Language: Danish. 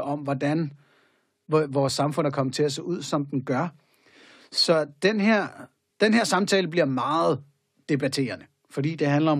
om, hvordan vores samfund er kommet til at se ud, som den gør. Så den her, den her samtale bliver meget debatterende, fordi det handler om